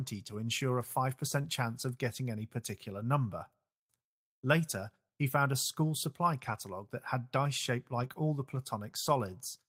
to ensure a 5% chance of getting any particular number. Later, he found a school supply catalogue that had dice shaped like all the Platonic solids,